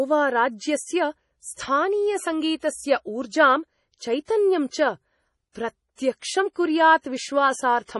गोवाराज्यस्य स्थानीयस्य सङ्गीतस्य ऊर्जां, चैतन्यं च प्रत्यक्षं कुर्यात् विश्वासार्थम्।